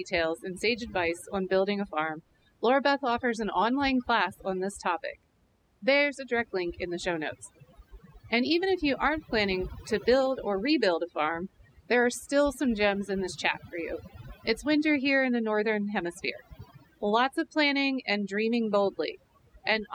details and sage advice on building a farm, Laura Beth offers an online class on this topic. There's a direct link in the show notes. And even if you aren't planning to build or rebuild a farm, there are still some gems in this chat for you. It's winter here in the Northern Hemisphere. Lots of planning and dreaming boldly. And